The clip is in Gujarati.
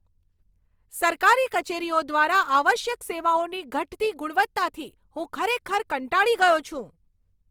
સરકારી કચેરીઓ દ્વારા આવશ્યક સેવાઓની ઘટતી ગુણવત્તાથી હું ખરેખર કંટાળી ગયો છું.